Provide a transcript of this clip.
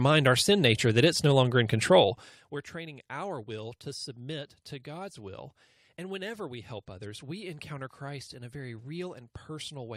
remind our sin nature that it's no longer in control. We're training our will to submit to God's will. And whenever we help others, we encounter Christ in a very real and personal way